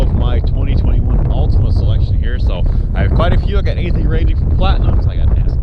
my 2021 Altima selection here. So I have quite a few. I got anything ranging from Platinums, I got